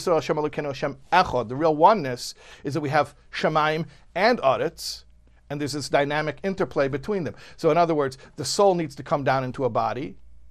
Yisrael Shema Elokeinu Hashem Echad, the real oneness, is that we have Shamayim and Aretz, and there's this dynamic interplay between them. So, in other words, the soul needs to come down into a body,